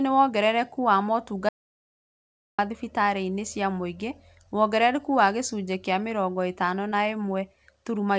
ni wongerereku wa motungata thibitarĩ inĩ cia mũingĩ wongerereku wa gĩcunjĩ kĩa mĩrongo ĩtano na ĩmwe turuma